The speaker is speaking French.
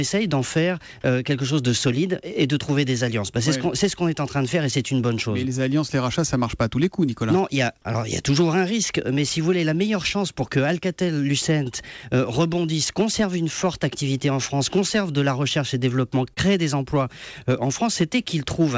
essaye d'en faire quelque chose de solide et de trouver des alliances bah, C'est ce qu'on est, en train de faire et c'est une bonne chose. Mais les alliances, les rachats, ça marche pas à tous les coups, Nicolas. Non, il y a, alors il y a toujours un risque, mais si vous voulez, la meilleure chance pour que Alcatel, euh, rebondissent, conservent une forte activité en France, conservent de la recherche et développement, créent des emplois euh, en France, c'était qu'ils trouvent